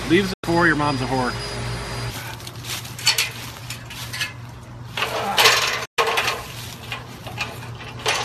ow. Leaves four, your mom's a whore.